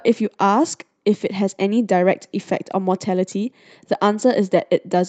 if you ask if it has any direct effect on mortality the answer is that it